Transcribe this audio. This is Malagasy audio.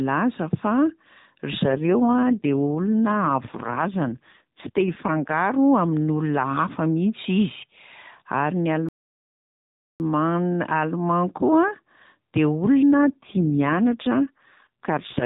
milaza fa ry zareo a de olona avo razana, tsy te hifangaro amin'olona hafa mihitsy izy, ary ny alleman- allemand koa de olona tia mianatra ka ry zareo